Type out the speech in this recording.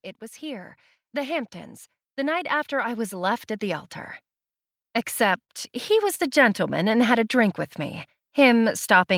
it was here, the Hamptons, the night after I was left at the altar. Except he was a gentleman and had a drink with me, him stopping